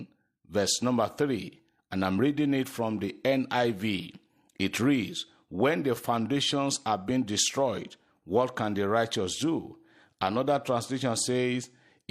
verse number 3. And I'm reading it from the NIV. It reads, When the foundations are being destroyed, what can the righteous do? Another translation says,